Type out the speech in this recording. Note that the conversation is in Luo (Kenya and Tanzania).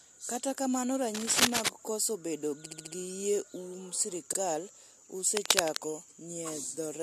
kata kamano ranyisi mag koso bedo gi yie uom sirikal osechako nyiedhore